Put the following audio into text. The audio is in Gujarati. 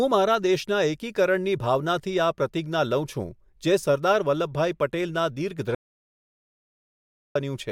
હું મારા દેશના એકીકરણની ભાવનાથી આ પ્રતિજ્ઞા લઉં છું જે સરદાર વલ્લભભાઈ પટેલનાં દીર્ઘદ્રષ્ટિ બન્યું